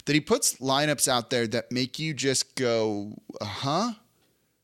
that he puts lineups out there that make you just go, "Huh?